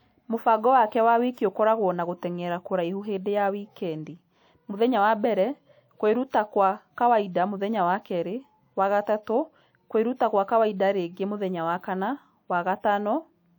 Mũbango wake wa wiki ũkoragwo na gũtengera kũraihu hĩndĩ ya wikendi , ....mũthenya wa mbere , kwĩrutakwakawaida mũthenya wa kerĩ ,....wa gatatũ , kwĩrutakwakawaida rĩngĩ mũthenya wa kana .....wa gatano.